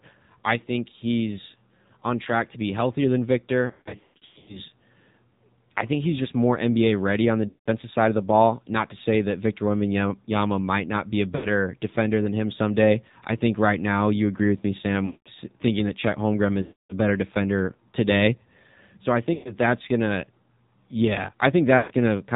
I think he's on track to be healthier than Victor. I think he's I think he's just more NBA ready on the defensive side of the ball. Not to say that Victor Wembanyama might not be a better defender than him someday. I think right now you agree with me, Sam, thinking that Chet Holmgren is, better defender today so I think that's going to, yeah, I think that's going to kind